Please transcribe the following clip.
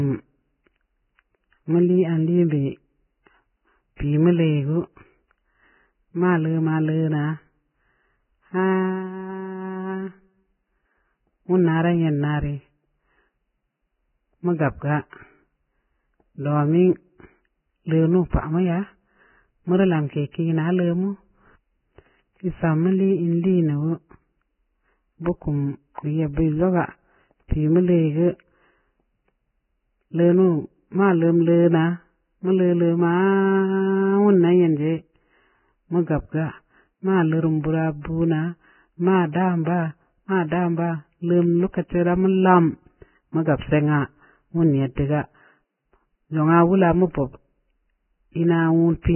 mi le a limbə pə mə le gue ma ləe- ma ləe na hahhh wu na ra yen narre mu gap ga'a domin lenum pa'a mu ya mur lamki kii na le mu n sammu le ii le nague ba kum ya bə le nga be mu le gue le nuu ma lum le na'a me lələ məa əa wun na yan jəə mu gap ga ma lum burra bunə ma dam ba'a- ma dam ba' lum lu ka ci ra lam ma gap sa'ay nga mu nii ya edga lunga wula mu pup ii na'a wu pəə